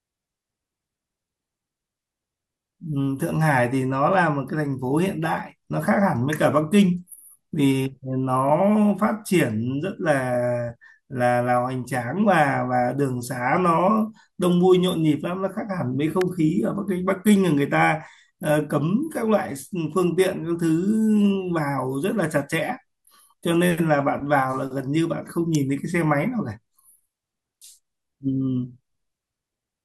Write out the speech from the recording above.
Ừ, Thượng Hải thì nó là một cái thành phố hiện đại nó khác hẳn với cả Bắc Kinh vì nó phát triển rất là là là hoành tráng và và đường xá nó đông vui nhộn nhịp lắm nó khác hẳn với không khí ở Bắc Kinh Bắc Kinh là người ta ờ, cấm các loại phương tiện các thứ vào rất là chặt chẽ cho nên là bạn vào là gần như bạn không nhìn thấy cái xe máy nào cả ừ,